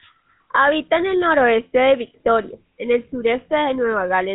Habita en el noreste de Victoria y el sureste de Nueva Gales